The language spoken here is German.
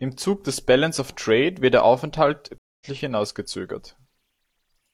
Im Zug des "„balance of trade“" wird ihr Aufenthalt künstlich hinausgezögert.